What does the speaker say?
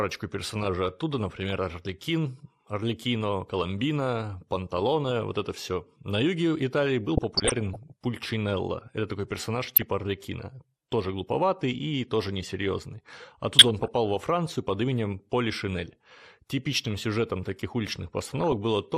парочку персонажей оттуда, например, Арликин, Арликино, Коломбина, Панталоне, вот это все. На юге Италии был популярен Пульчинелло. Это такой персонаж типа Арликина, Тоже глуповатый и тоже несерьезный. Оттуда он попал во Францию под именем Поли Шинель типичным сюжетом таких уличных постановок было то,